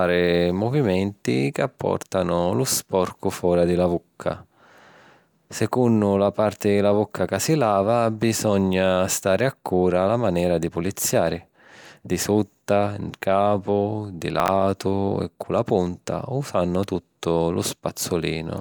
fari movimenti ca pòrtanu lu sporcu fora di la vucca. Secunnu la parti di la vucca ca si lava, bisogna stari accura a la manera di puliziari: di sutta, ncapu, di latu, e cu la punta, usannu tuttu lu spazzulinu.